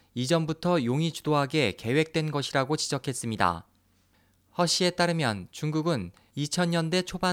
이전부터 용이 주도하게 계획된 것이라고 지적했습니다. 허 씨에 따르면 중국은 2000년대 초반